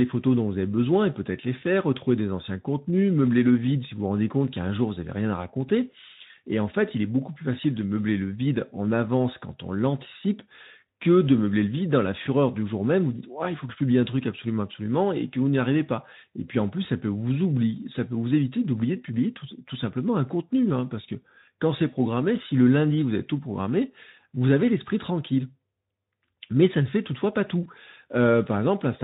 les photos dont vous avez besoin et peut-être les faire, retrouver des anciens contenus, meubler le vide si vous vous rendez compte qu'un jour vous n'avez rien à raconter. Et en fait, il est beaucoup plus facile de meubler le vide en avance quand on l'anticipe que de meubler le vide dans la fureur du jour même, vous dites ouais, il faut que je publie un truc absolument absolument et que vous n'y arrivez pas. Et puis en plus ça peut vous oublier, ça peut vous éviter d'oublier de publier tout, simplement un contenu, hein, parce que quand c'est programmé, si le lundi vous êtes tout programmé, vous avez l'esprit tranquille. Mais ça ne fait toutefois pas tout. Euh, par exemple,